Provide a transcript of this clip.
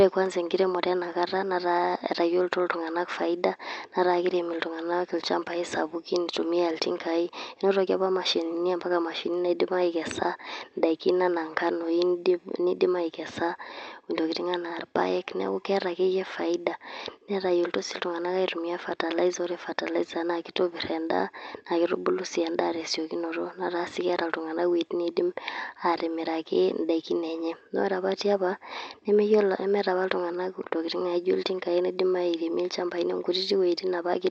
kwanza enkiremore ena kata netaa etayiolito iltung`anak faida netaa kirem iltung`anak ilchambai sapukin, itumia iltingai enotoki apa mashinini mpaka mashinini naidim aikesa ndaikin enaa nkanoi. Nidim aikesa ntokitin enaa irpaek niaku keeta akeyie faida. netayiolito sii iltung`anak aitumia fertilizer. Ore fertilizer naa kitopir endaa naa kitubulu sii endaa te siokinoto netaa sii keeta iltung`anak iwuejitin niidim aatimiraiki ndaikin enye. Naa ore apa ti apa nemeyiolo nemeeta apa iltung`anak intokitin naijo iltinkai loidim airemie ilchambai niaku nkutitik wuejitin apake